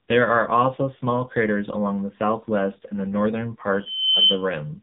There are also small craters along the southwest and northern parts of the rim.